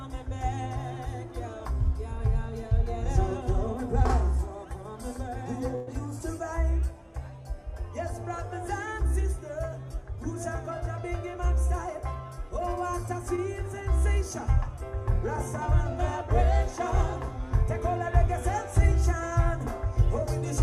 Rasha, Rasha.